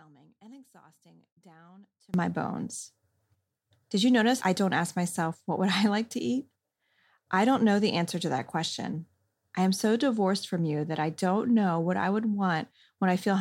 my bones. Did you notice I don't ask myself, what would I like to eat? I don't know the answer to that question. I am so divorced from you that I don't know what I would want when I feel